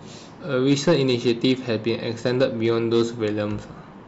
a recent initiative has extended beyond those realms